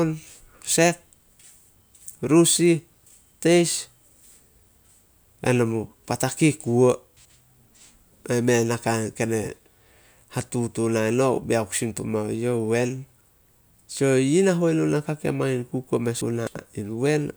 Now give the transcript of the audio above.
on, sek, rus ih, teis ai no mu patak ih kuo. Bae mei a naka ken e hatutu nae no beiok sin pumao youh o wen. So, yi na huenu naka ke mangin kukuo mes guna, in wen